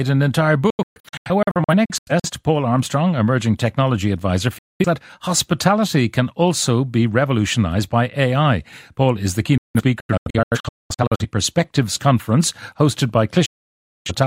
an entire book. However, my next guest, Paul Armstrong, emerging technology advisor, feels that hospitality can also be revolutionized by AI. Paul is the keynote speaker at the Irish Hospitality Perspectives Conference, hosted by Cliste Hospitality